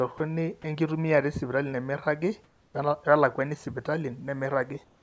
entorroni enkitumiata esipitali nemeiragi welakuani esipitali nemeiragi